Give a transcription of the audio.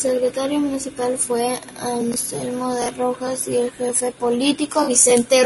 secretario Municipal fue Anselmo de Rojas y el Jefe Político Vicente